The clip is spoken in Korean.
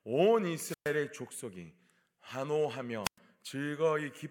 온 이스라엘의 족속이 환호하며 즐거이